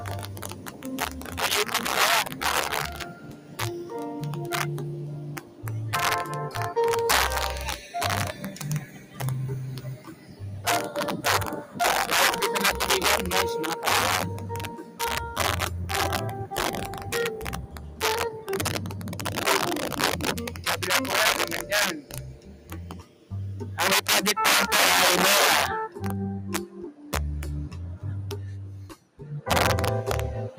So oh, YouTube ito ah. Lawak dito ng tubigan guys, mga palayan. Magkabila po yan, hanggang dyan. Ang may project po to ay NEA.